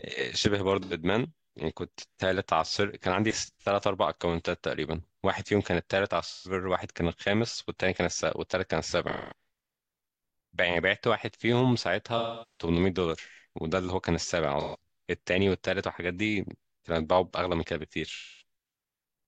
شبه برضو ادمان يعني كنت تالت على السيرفر كان عندي س- تلات اربع اكونتات تقريبا واحد فيهم كان التالت على السيرفر واحد كان الخامس والتاني كان الس... والتالت كان السابع بع- يعني بعت واحد فيهم ساعتها 800 دولار وده اللي هو كان السابع اصلا التاني والتالت والحاجات دي كانوا بيتباعوا باغلى من كده بكتير